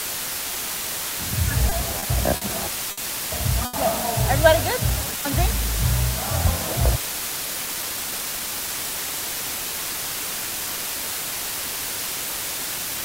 Everybody good?